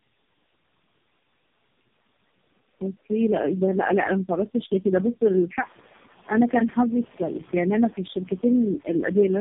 اوكي لا ده لا لا انا ما تعرضتش لكده بص الحق انا كان حظي كويس يعني انا في الشركتين الادويه اللي انا